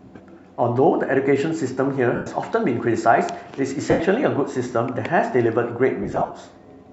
although the education system here has often been criticised it is essentially a good system that has delivered great results